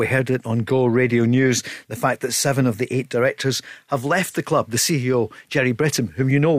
heard it on Go Radio News the fact that seven of the eight directors have left the club. The CEO, Gerry Britton, whom you know